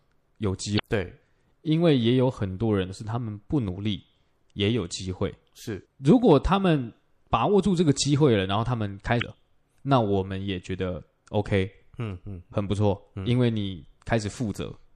有机对，因为也有很多人是他们不努力也有机会，是如果他们把握住这个机会了，然后他们开了，那我们也觉得 OK，嗯嗯，很不错，因为你开始负责，